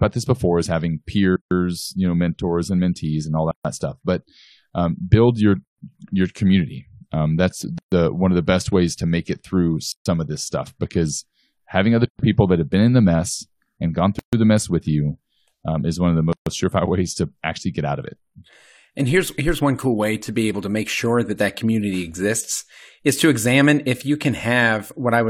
about this before as having peers, you know, mentors and mentees and all that stuff, but um, build your your community. Um, that's the one of the best ways to make it through some of this stuff because having other people that have been in the mess and gone through the mess with you um, is one of the most surefire ways to actually get out of it. And here's here's one cool way to be able to make sure that that community exists is to examine if you can have what I would